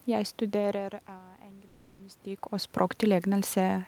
Jeg studerer engelsk lingvistikk og språktilegnelse